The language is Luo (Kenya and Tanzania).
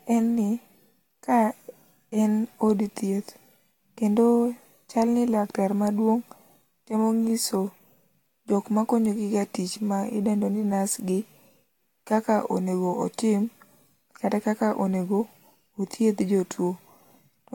en ni ka en od hieth kendo chalni laktar maduong' temo nyiso jok makonyogiga tich ma idendo ni nurse gi kaka onego otim kata kaka onego othiedh jotuo.